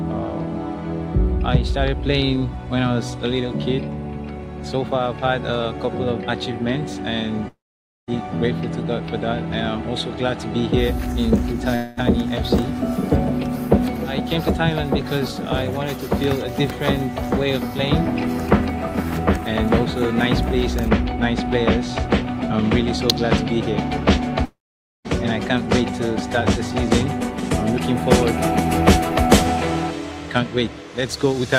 Um, I started playing when I was a little kid. So far, I've had a couple of achievements, and really grateful to God for that. And I'm also glad to be here in Uthai Thani FC. I came to Thailand because I wanted to feel a different way of playing and also a nice place and nice players. I'm really so glad to be here and I can't wait to start the season. I'm looking forward. Can't wait. Let's go Uthai.